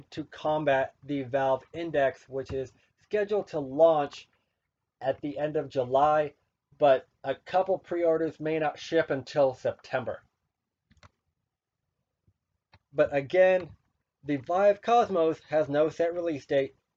to combat the Valve Index, which is scheduled to launch at the end of July, but a couple pre orders may not ship until September. But again, the Vive Cosmos has no set release date